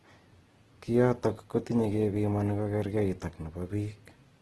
Kiotok kotinye kebimoni kokerkeit ak chebo bik.